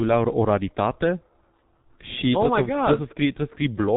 au o raritate, și oh trebuie, să, trebuie, să scrii, trebuie să scrii